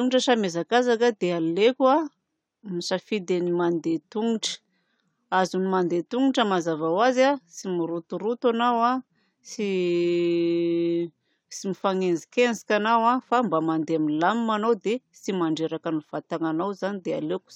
tongotra sa mihazakazaka dia aleoko misafidy ny mandeha tongotra. Azony mandeha tongotra mazava ho azy tsy mirotoroto ianao tsy mifanenjikenjika ianao fa mba mandeha milamindamina anao dia tsy mandreraka ny vatana anao zany. Dia aleoko